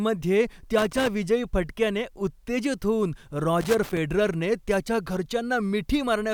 फायनलमध्ये त्याच्या विजयी फटक्याने उत्तेजित होऊन रॉजर फेडररने त्याच्या घरच्यांना मिठी